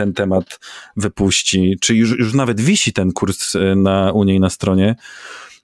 ten temat wypuści, czy już, już nawet wisi ten kurs e, na, u niej na stronie.